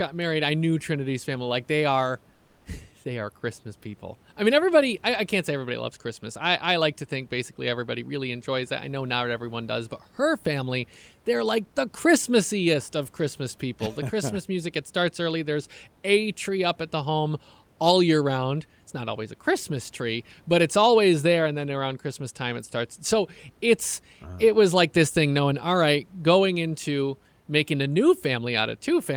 got married, I knew Trinity's family. Like they are they are Christmas people. I mean, everybody, I, I can't say everybody loves Christmas. I, I like to think basically everybody really enjoys it. I know not everyone does, but her family, they're like the Christmassiest of Christmas people. The Christmas music, it starts early. There's a tree up at the home all year round. It's not always a Christmas tree, but it's always there. And then around Christmas time, it starts. So it's, uh-huh. it was like this thing knowing, all right, going into making a new family out of two